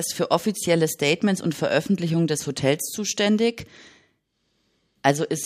ist für offizielle Statements und Veröffentlichung des Hotels zuständig. Also ist